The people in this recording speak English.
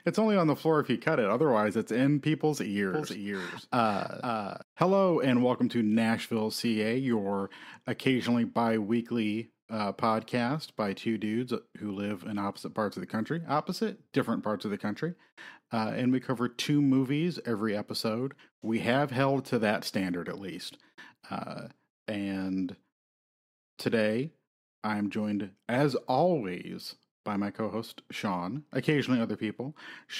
It's only on the floor if you cut it. Otherwise, it's in people's ears. Uh, hello and welcome to Nashville CA, your occasionally bi weekly uh, podcast by two dudes who live in opposite parts of the country, opposite, different parts of the country. Uh, and we cover two movies every episode. We have held to that standard at least. Uh, and today I'm joined, as always, by my co host, Sean, occasionally other people.